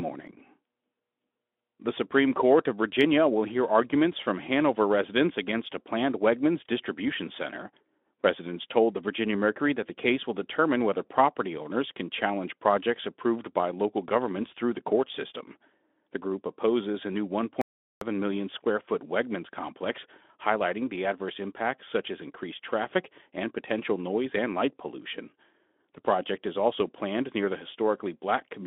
morning. The Supreme Court of Virginia will hear arguments from Hanover residents against a planned Wegmans distribution center. Residents told the Virginia Mercury that the case will determine whether property owners can challenge projects approved by local governments through the court system. The group opposes a new 1.7 million square foot Wegmans complex, highlighting the adverse impacts such as increased traffic and potential noise and light pollution. The project is also planned near the historically black